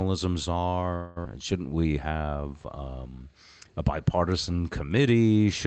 journalism czar? Shouldn't we have um, a bipartisan committee?